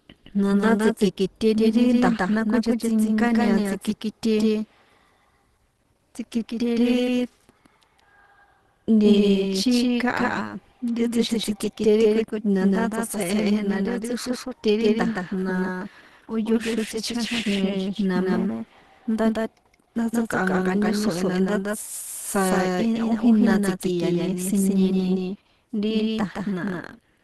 na ndá tsi̱kiṭeni ri nda̱jna kuinchetsinkani a tsikite tsikite ri, nti chika a ti ó tsjixin tsikit na ndá tsotsjeheni ri ó tsíxróte ri nda̱jna na ó yóxin tsichjáxin na mé ndá ndá tsókꞌankani ri xrohi na ndá tsss i ó jína tsi̱kiani sinieni ri nda̱jna.